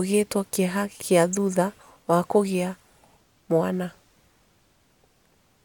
ũgĩĩtwo kĩeha kĩa thutha wa kũgĩa mwana.